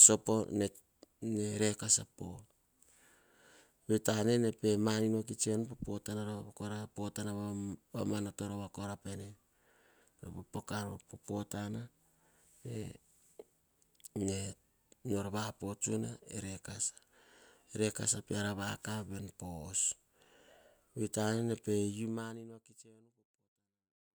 tsunan poh vei tane nene pe manin vakits nu po potana vamano to pene. Popoka nor o potana nor va po e tsunan e tsunan vakav piara ven po os. Vei tane na nene manin vakits enu po potana